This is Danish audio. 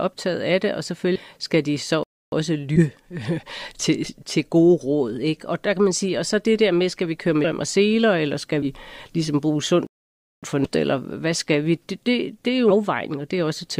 optaget af det, og selvfølgelig skal de så også lytte øh, til, til gode råd. Ikke? Og der kan man sige, og så det der med, skal vi køre med livrem og seler, eller skal vi ligesom bruge sund fornuft, eller hvad skal vi? Det, det, det er jo afvejning, og det er også et